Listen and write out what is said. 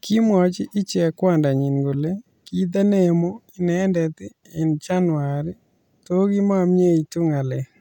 Kimwochi ichek Kwandanyi kole kitenemu inendet eng Januari takimamietu ng'alek